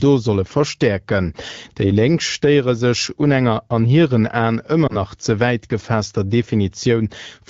solle verschärfen verstärken. Die leng steiere sich unenger an Hiieren an immer noch zu weit gefasster Definition